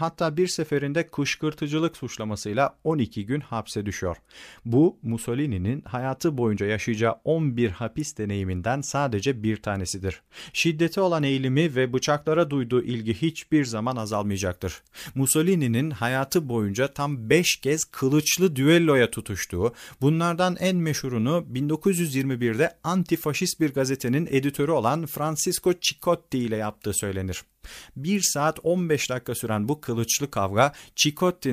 hatta bir seferinde kışkırtıcılık suçlamasıyla 12 gün hapse düşüyor. Bu Mussolini'nin hayatı boyunca yaşayacağı 11 hapis deneyiminden sadece bir tanesidir. Şiddete olan eğilimi ve bıçaklara duyduğu ilgi hiçbir zaman azalmayacaktır. Mussolini'nin hayatı boyunca tam 5 kez kılıçlı düelloya tutuştuğu, bunlardan en meşhurunu 1921'de antifaşist bir gazetenin editörü olan Francisco Chicotti ile yaptığı söylenir. 1 saat 15 dakika süren bu kılıçlı kavga Chicotti'nin